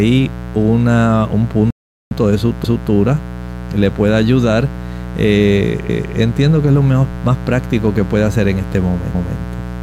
ahí un punto de sutura, le pueda ayudar. Eh, entiendo que es lo mejor, más práctico que puede hacer en este momento.